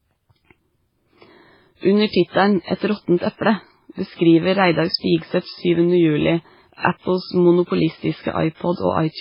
Under tittelen "Et råttent eple" beskriver Reidar Spigseth 7. juli Apples monopolistiske iPod- og